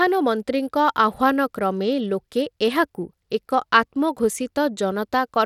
ପ୍ରଧାନମନ୍ତ୍ରୀଙ୍କ ଆହ୍ୱାନକ୍ରମେ ଲୋକେ ଏହାକୁ ଏକ ଆତ୍ମଘୋଷିତ ଜନତା